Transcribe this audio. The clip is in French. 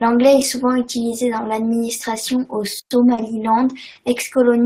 L'anglais est souvent utilisé dans l'administration au Somaliland, ex-colonie